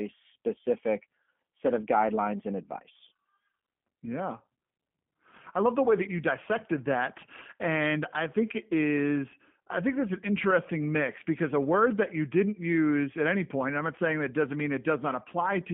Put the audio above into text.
specific set of guidelines and advice. Yeah. I love the way that you dissected that. And I think it is I think there's an interesting mix because a word that you didn't use at any point, I'm not saying that doesn't mean it does not apply to